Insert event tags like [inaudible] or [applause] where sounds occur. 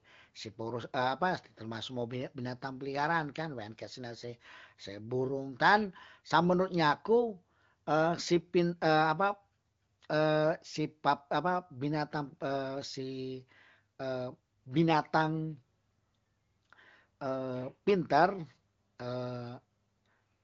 sipourus [hesitation] apa mobe binatang peliharaan kang, wekesenesey. se burung tan samunu' nyaku [hesitation] sipin apa [hesitation] si pap apa si binatang [hesitation] pinter [hesitation]